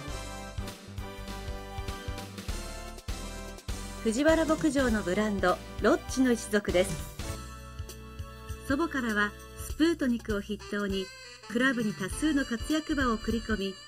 藤原牧場のブランドロッチの一族です祖母からはスプートニクを筆頭にクラブに多数の活躍馬を送り込み